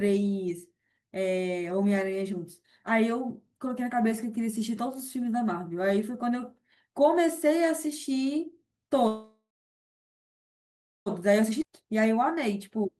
três é, Homem-Aranha juntos. Aí eu coloquei na cabeça que eu queria assistir todos os filmes da Marvel. Aí foi quando eu comecei a assistir todos, aí eu assisti E aí eu amei, tipo,